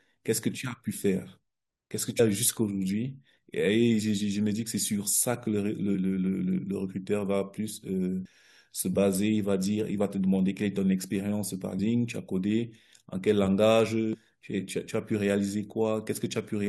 Qu'est-ce que tu as pu faire? Qu'est-ce que tu faire jusqu'à aujourd'hui? Et, et je, je- je me dis que c'est sur ça que le, le, le, le- le recruteur va plus euh, se baser. Il va dire, il va te demander quelle est ton expérience, par coding. Tu as codé en quel langage, tu, tu as tu as pu réaliser quoi, qu'est-ce que tu as pu